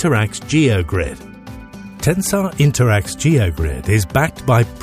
InterAx GeoGrid, Tensar InterAx GeoGrid is backed by